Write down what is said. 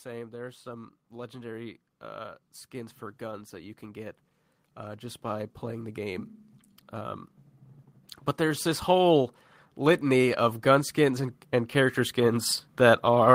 same. There's some legendary uh, skins for guns that you can get uh, just by playing the game, um, but there's this whole litany of gun skins and, and character skins that are